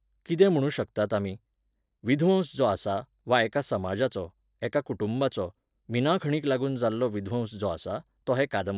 कितें म्हणूं शकतात आमी? विध्वंस जो आसा, वा एका समजाचो, एका कुंटुबाचो, मिनाखणींक लागून जाल्लो विध्वंस जो आसा, तो हे